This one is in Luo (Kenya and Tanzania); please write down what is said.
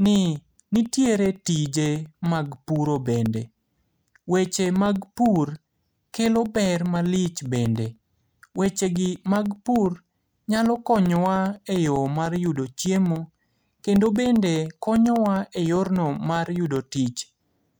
ni nitiere tije mag puro bende. Weche mag pur kelo ber malich bende. Wechegi mag pur nyalo konyowa e yo mar yudo chiemo, kendo bende konyowa e yorno mara yudo tich.